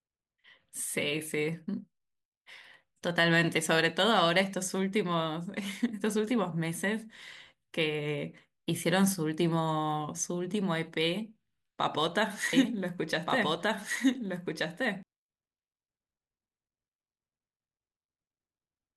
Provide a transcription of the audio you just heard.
Sí, sí, totalmente. Sobre todo ahora estos últimos, estos últimos meses que hicieron su último, su último EP, Papota. ¿Lo escuchaste?